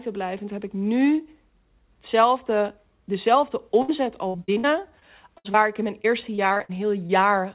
blijvend heb ik nu hetzelfde, dezelfde omzet al binnen. als waar ik in mijn eerste jaar een heel jaar